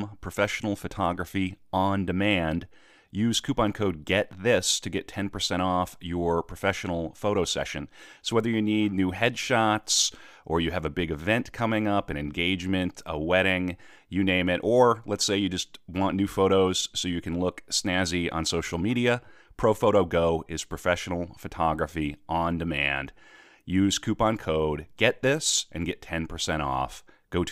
professional photography on demand. Use coupon code GET THIS to get 10% off your professional photo session. So, whether you need new headshots or you have a big event coming up, an engagement, a wedding, you name it, or let's say you just want new photos so you can look snazzy on social media, ProPhoto Go is professional photography on demand. Use coupon code GET THIS and get 10% off. Go